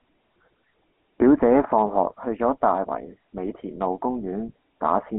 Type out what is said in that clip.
表姐放學去左大圍美田路公園打韆